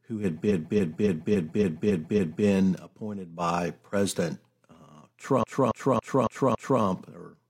who had been appointed by President uh, Trump or